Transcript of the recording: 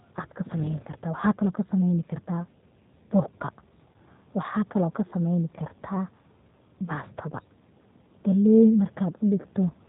ad kasameeyni kartaa, waxa kale od kasameeyni kartaa burka, waxa kale od kasameeyni kartaa bastadada. Galey markad udhigto